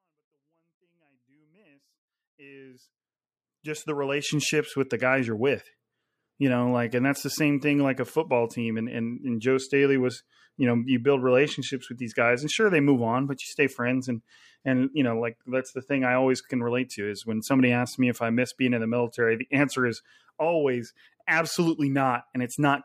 on but the one thing i do miss is just the relationships with the guys you're with you know like and that's the same thing like a football team and and, and joe staley was you know you build relationships with these guys and sure they move on but you stay friends and and you know like that's the thing i always can relate to is when somebody asks me if i miss being in the military the answer is always absolutely not and it's not